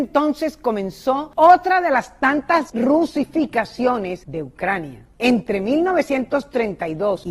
entonces comenzó otra de las tantas rusificaciones de Ucrania. Entre 1932 y